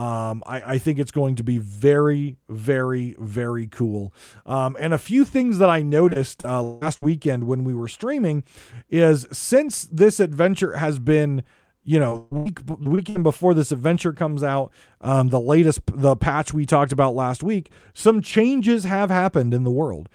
Um, I, I, think it's going to be very, very, very cool. Um, and a few things that I noticed uh, last weekend when we were streaming is since this adventure has been you know the week weekend before this adventure comes out um, the latest the patch we talked about last week some changes have happened in the world